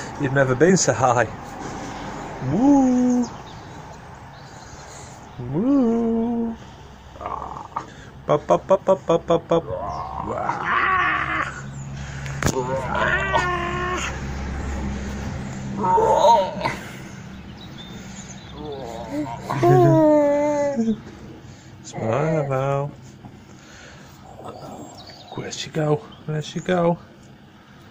You've never been so high. Woo! Woo! Bop, Hello. Where'd she go? Where'd she go?